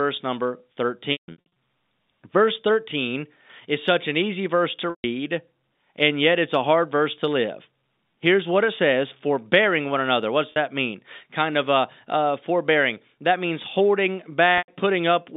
verse number 13. Verse 13 is such an easy verse to read, and yet it's a hard verse to live. Here's what it says forbearing one another. What's that mean? Kind of a uh, uh, forbearing. That means holding back, putting up